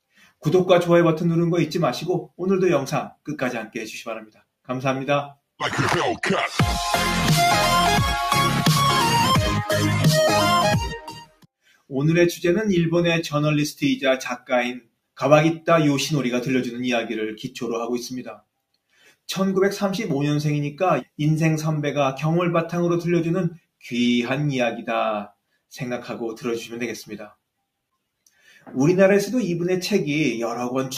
구독과 좋아요 버튼 누른 거 잊지 마시고 오늘도 영상 끝까지 함께 해주시기 바랍니다. 감사합니다. like a Hellcat. 오늘의 주제는 일본의 저널리스트이자 작가인 가와기타 요시노리가 들려주는 이야기를 기초로 하고 있습니다. 1935년생이니까 인생 선배가 경을 바탕으로 들려주는 귀한 이야기다 생각하고 들어주시면 되겠습니다. 우리나라에서도 이분의 책이 여러 권